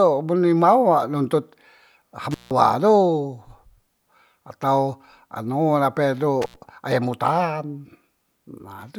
men imau nontot hambawak tu, atau anu ape tu ayam utan, nah